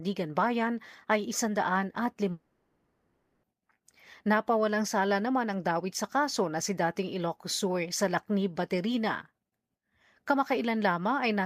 Sandigan Bayan ay 150 Napawalang sala naman ang dawit sa kaso na si dating Ilocosur sa Laknib Baterina. Kamakailan lamang ay